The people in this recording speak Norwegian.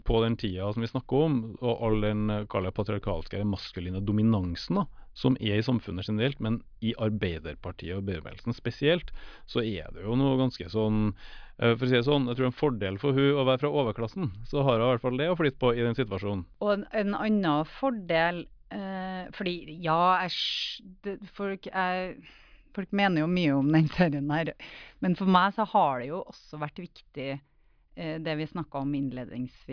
på den tida som vi snakker om, og all den eh, kaller patriarkalske eller maskuline dominansen da, som er i samfunnet generelt, men i Arbeiderpartiet og bevegelsen spesielt, så er det jo noe ganske sånn eh, For å si det sånn, jeg tror det er en fordel for hun å være fra overklassen, så har hun i hvert fall det å flytte på i den situasjonen. Og en, en annen fordel eh, Fordi ja, jeg Folk er folk mener jo mye om den serien her, men for meg så har det jo også vært viktig Eh, det vi snakka om innledningsvis,